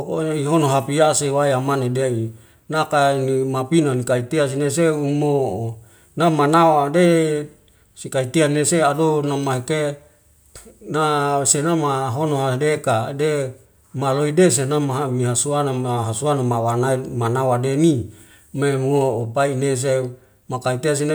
pokonya ihono hapiase wayamane deli nakail ni mapinan kai tea sinase'um mo'o namanawa de sikaitian ne se ado nomahe ke na senama hohono hade ka de maloe de senama ha'mia'suala ma hasuana ma wanail manawa deni naimwo upai nezel makanteiz ele